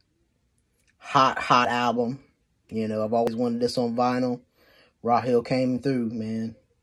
Hot, hot album. You know, I've always wanted this on vinyl. Rahil came through, man.